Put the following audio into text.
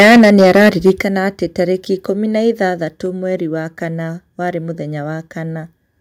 Diana nĩ araririkana atĩ tariki ikũmi na ithathatũ mweri wa kana warĩ mũthenya Wakana.